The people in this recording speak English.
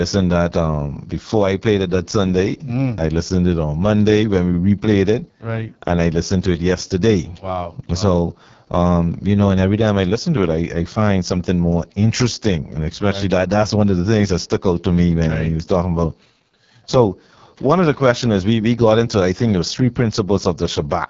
listened that um, before I played it that Sunday. Mm. I listened it on Monday when we replayed it. Right. And I listened to it yesterday. Wow. wow. So, um, you know, and every time I listen to it, I, I find something more interesting. And especially right. that that's one of the things that stuck out to me when, right. he was talking about. So, one of the questions is we, we got into, I think it was three principles of the Shabbat.